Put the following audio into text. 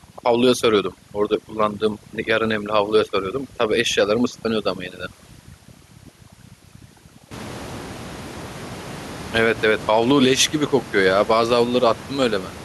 havluya sarıyordum. Orada kullandığım ne- yarı nemli havluya sarıyordum. Tabii eşyalarım ıslanıyordu ama yeniden. Evet evet havlu leş gibi kokuyor ya. Bazı havluları attım öyle ben.